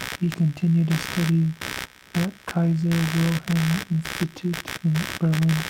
He continued his studies at Kaiser Wilhelm Institut in Berlin.